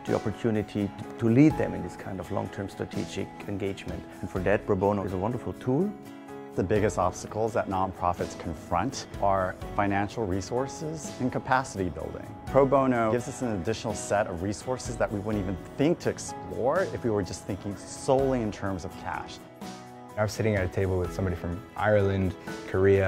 the opportunity to lead them in this kind of long-term strategic engagement. And for that, Pro Bono is a wonderful tool. The biggest obstacles that nonprofits confront are financial resources and capacity building. Pro Bono gives us an additional set of resources that we wouldn't even think to explore if we were just thinking solely in terms of cash. I was sitting at a table with somebody from Ireland, Korea,